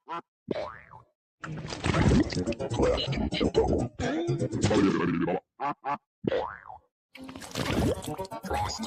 Class teacher Bo.